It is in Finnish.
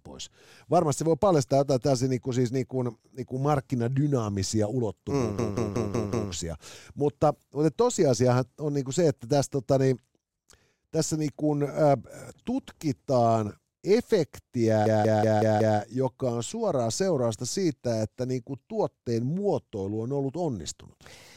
pois. Varmasti se voi paljastaa jotain tällaisia niin kuin, siis niin kuin, niin kuin markkinadynaamisia ulottuvuuksia, mm. mutta, mutta tosiasiahan on niin kuin se, että tässä, tota, niin, tässä niin kuin, äh, tutkitaan – efektiä, joka on suoraa seurausta siitä, että niin kuin tuotteen muotoilu on ollut onnistunut.